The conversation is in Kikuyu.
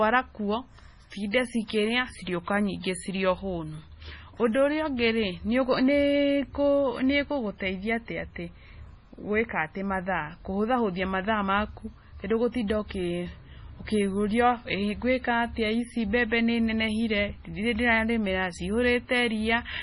kũo citinde ikĩrĩa cirĩoka ningĩ cirio hũnu, ũndũ ũrĩa ũngĩ rĩ nĩĩgũgũteithia gwĩka atĩ mathaa, kũhũthahũthia mathaa maku tondũ ndũgũtinda ũkĩũrio ĩgũĩka atĩa ici mbembe nĩ inenehire? Ndirĩ ndĩrarĩmĩra, cihũrĩte ria,